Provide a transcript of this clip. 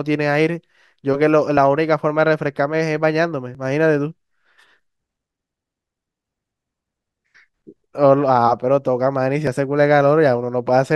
tiene aire, yo que lo- la única forma de refrescarme es, bañándome, imagínate tú. O lo- ah, pero toca, man, y si hace culo de calor, ya uno no puede hacer